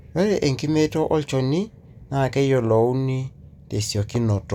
ore enkimeito olchoni na keyiolouni tesiokinoto.